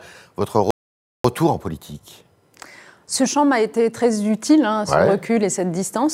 votre retour en politique. Ce champ m'a été très utile, hein, ce recul et cette distance.